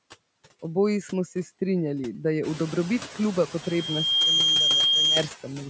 Oboji smo se strinjali, da je v dobrobit kluba potrebna sprememba na trenerskem